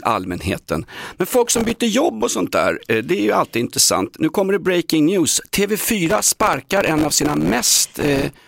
allmänheten. Men folk som byter jobb och sånt där, eh, det är ju alltid intressant. Nu kommer det breaking news. TV4 sparkar en av sina mest eh,